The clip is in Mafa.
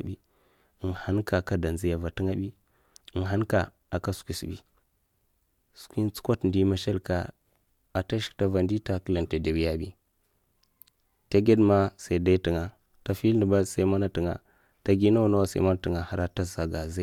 kabi n'hanka aka da ndzi ava a tinga bi, nèng ata a skwi tsukota ndi mèshèlika ta dè wiya bi, tagi mè ba sai man atènga, tafi zlèmbad ba sai man a tunga harman ata sa da